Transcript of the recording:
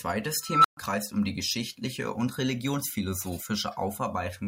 zweites kreist um die geschichtliche und religionsphilosophische Aufarbeitung